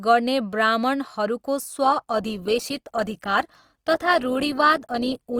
गर्ने ब्राह्मणहरूको स्व अधिवेशित अधिकार तथा रूढिवाद अनि